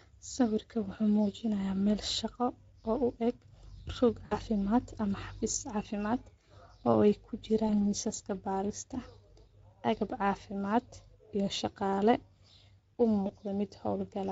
Sawirkan wuxu mujinaya meel shaqo oo ueg rog cafimad ama xafis cafimad oo ey kujiran qalabka barista agab cafimad iyo shaqale umuqda mid howlgalayo